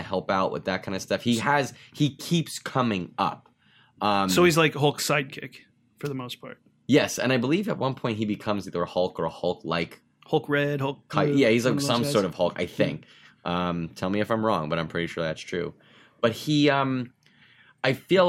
help out with that kind of stuff. He has he keeps coming up. Um, so he's like Hulk's sidekick for the most part. Yes, and I believe at one point he becomes either a Hulk or a Hulk like Hulk Red, Hulk. Blue, yeah, he's like some sort of Hulk, I think. Um, tell me if I'm wrong, but I'm pretty sure that's true. But he, um, I feel